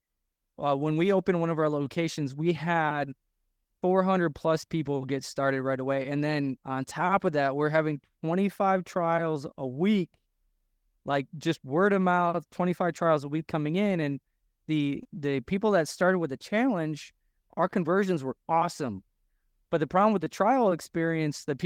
Uh, when we opened one of our locations, we had 400 plus people get started right away. And then on top of that, we're having 25 trials a week, like just word of mouth, 25 trials a week coming in. And the the people that started with the challenge, our conversions were awesome. But the problem with the trial experience, the